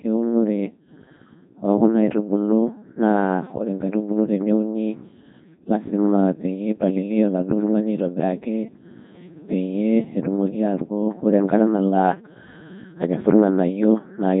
eunore okuna aitubulu naa ore inkaitubulu teneuni lasima peyie ipalilia oladuo tung'ani aitobiraki peyie etumoki aku ore enkata nalo uh akesu irng'anayio naa